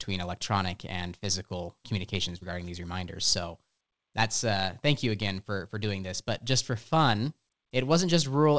between electronic and physical communications regarding these reminders. So that's uh, thank you again for for doing this. But just for fun, it wasn't just rural